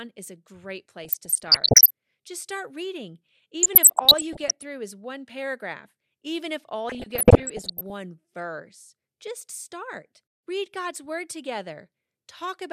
is a great place to start. Just start reading, even if all you get through is one paragraph, even if all you get through is one verse. Just start. Read God's Word together. Talk